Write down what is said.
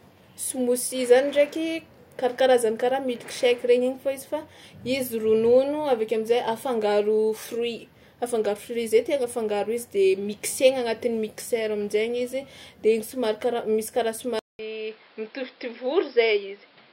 Smoothie zany ndraiky karakarazan'ny karaha milk shake regny igny fao izy fa izy ronono avy ake am'zay afangaro fruit afangaro fruit zay tegna afangaro izy de miksegna agnatin'ny miksera amin-jainy izy de iny soma- karaha misy karaha somary mitovitovory zay izy